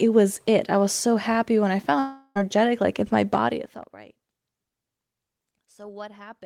it was it. I was so happy when I found energetic, like in my body, it felt right. So, what happened?